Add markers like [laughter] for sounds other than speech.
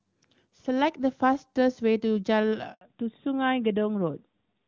select the fastest way to [unintelligible] to Sungei Gedong Road